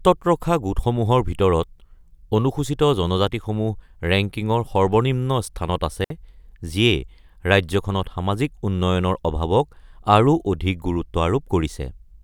প্ৰান্তত ৰখা গোটসমূহৰ ভিতৰত অনুসূচিত জনজাতিসমূহ ৰেংকিঙৰ সৰ্বনিম্ন স্থানত আছে, যিয়ে ৰাজ্যখনত সামাজিক উন্নয়নৰ অভাৱক আৰু অধিক গুৰুত্ব আৰোপ কৰিছে।